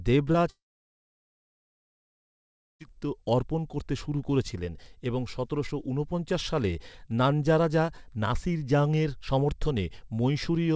দেবরাজ কর্তৃত্ব অর্পণ করতে শুরু করেছিলেন এবং সতেরোশো ঊনপঞ্চাশ সালে নানজারাজা, নাসির জংয়ের সমর্থনে মহীশূরীয়